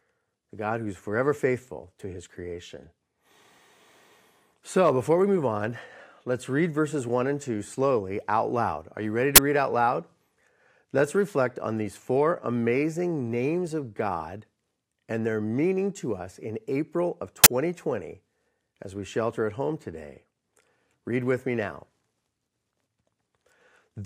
the God who's forever faithful to his creation. So, before we move on, let's read verses 1 and 2 slowly out loud. Are you ready to read out loud? Let's reflect on these four amazing names of God and their meaning to us in April of 2020 as we shelter at home today. Read with me now.